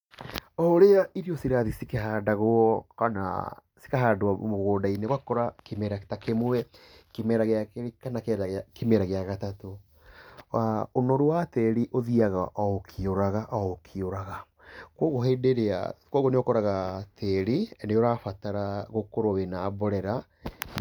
O ũrĩa irio cirathiĩ cikĩhandagwo kana cikahandwo mũgũnda-inĩ, ũgakora kĩmera ta kĩmwe kĩmera, gĩa kerĩ kana kĩge kĩmera gĩa gatatũ, ũnorũ wa tĩĩri ũthiaga oũkĩũraga oũkĩuraga, kwoguo hĩndĩ ĩrĩa, kwoguo nĩũkoraga tĩĩri nĩũrabatara gũkorwo wĩna mborera,